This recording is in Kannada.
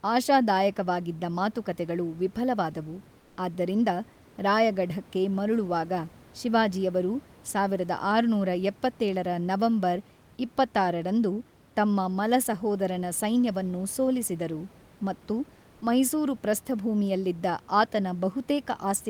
ಆಶಾದಾಯಕವಾಗಿದ್ದ ಮಾತುಕತೆಗಳು ವಿಫಲವಾದವು, ಆದ್ದರಿಂದ ರಾಯಗಢಕ್ಕೆ ಮರಳುವಾಗ, ಶಿವಾಜಿಯವರು ಸಾವಿರದ ಆರುನೂರ ಎಪ್ಪತ್ತೇಳರ ನವೆಂಬರ್ ಇಪ್ಪತ್ತಾರರಂದು ತಮ್ಮ ಮಲ-ಸಹೋದರನ ಸೈನ್ಯವನ್ನು ಸೋಲಿಸಿದರು ಮತ್ತು ಮೈಸೂರು ಪ್ರಸ್ಥಭೂಮಿಯಲ್ಲಿದ್ದ ಆತನ ಬಹುತೇಕ